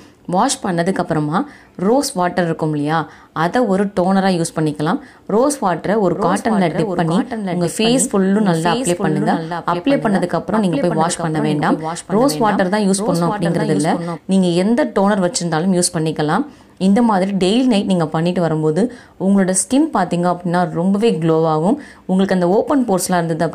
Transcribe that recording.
wash பண்ணதுக்கப்புறமா rose water இருக்கும் இல்லையா அதை ஒரு டோனராக யூஸ் பண்ணிக்கலாம் ரோஸ் வாட்டரை ஒரு காட்டனில் டிப் பண்ணி உங்கள் ஃபேஸ் ஃபுல்லும் நல்லா அப்ளை பண்ணுங்கள் அப்ளை பண்ணதுக்கப்புறம் நீங்கள் போய் வாஷ் பண்ண வேண்டாம் ரோஸ் வாட்டர் தான் யூஸ் பண்ணணும் அப்படிங்கிறது இல்லை நீங்கள் எந்த டோனர் வச்சுருந்தாலும் யூஸ் பண்ணிக்கலாம் இந்த மாதிரி டெய்லி நைட் நீங்கள் பண்ணிட்டு வரும்போது உங்களோட ஸ்கின் பார்த்தீங்க அப்படின்னா ரொம்பவே க்ளோவாகும் உங்களுக்கு அந்த ஓப்பன் போர்ஸ்லாம் இருந்தது